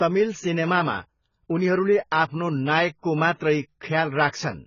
तमिल सिनेमामा उनीहरूले आफ्नो नायकको मात्रै ख्याल राख्छन्।